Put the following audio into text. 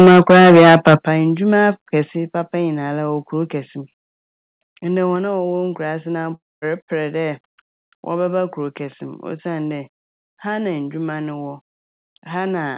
korabea apapa, ndwuma akɛse papa nyinaa a ɔwɔ kurow kɛse m'. Ndɛ hɔn a wɔwɔ nkuraase naa mpo wɔreper dɛ wɔbɛba kurow kɛse mu osiandɛ ha na ndwuma no wɔ, ha na a